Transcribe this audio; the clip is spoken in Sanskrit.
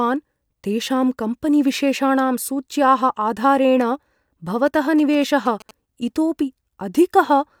तेषां कम्पनीविशेषाणां सूच्याः आधारेण, भवतः निवेशः इतोपि अधिकः